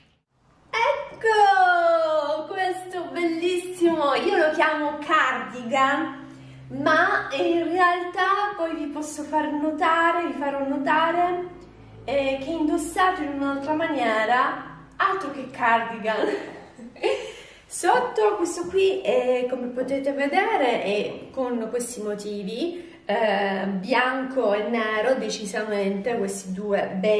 Ecco questo bellissimo, io lo chiamo cardigan, ma in realtà poi vi posso far notare, vi farò notare eh, che indossato in un'altra maniera, altro che cardigan. Sotto questo qui, è, come potete vedere, è con questi motivi, eh, bianco e nero, decisamente questi due bei